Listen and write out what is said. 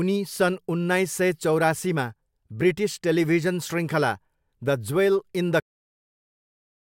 उनी सन् उन्नाइस सय चौरासीमा ब्रिटिस टेलिभिजन शृङ्खला द ज्वेल इन द